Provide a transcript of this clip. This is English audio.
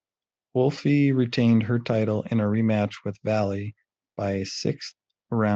Wolfe retained her title in a rematch with Valley, by a sixth